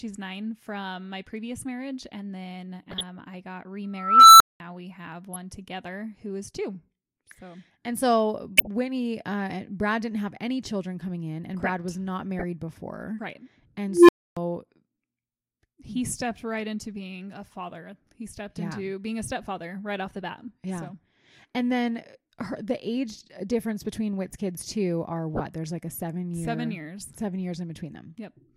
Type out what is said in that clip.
She's nine from my previous marriage. And then um, I got remarried, now we have one together who is two. So and so Winnie, uh, Brad didn't have any children coming in, and Correct. Brad was not married before, right? And so he stepped right into being a father. He stepped yeah. into being a stepfather right off the bat. Yeah. So. And then her, the age difference between Wit's kids too are what? There's like a seven year seven years seven years in between them. Yep.